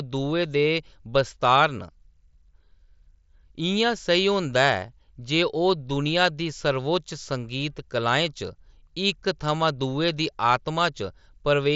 दुए दे बस्तार न, इ`यां सेही होंदा ऐ जे ओह्‌‌ दुनिया दी सर्वोच्च संगीत कलाएं च इक थमां दुए दी आत्मा च प्रवेश